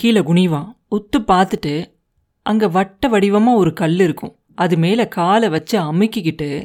கீழே குனிவான் ஒத்து பார்த்துட்டு அங்கே வட்ட வடிவமாக ஒரு கல் இருக்கும் அது மேலே காலை வச்சு அமுக்கிக்கிட்டு